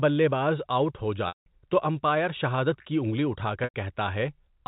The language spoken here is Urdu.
بلے باز آؤٹ ہو جائے تو امپائر شہادت کی انگلی اٹھا کر کہتا ہے